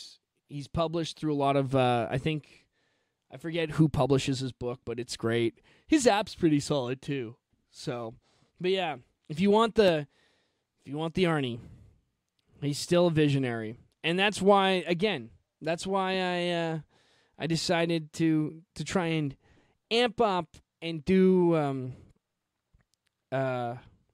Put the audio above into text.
he's published through a lot of uh, I think I forget who publishes his book, but it's great. His app's pretty solid too. So, but yeah, if you want the if you want the Arnie, he's still a visionary, and that's why again that's why I uh, I decided to to try and amp up and do um, uh,